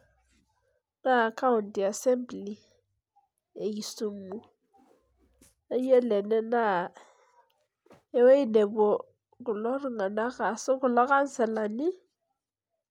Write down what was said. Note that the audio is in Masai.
na county assembly e kisumu ayilo ene na ewoi napuo kulo kansolani